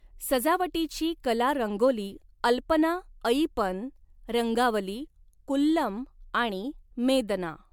सजावटीची कला रंगोली अल्पना अइपन रंगावली कुल्लम आणि मेदना.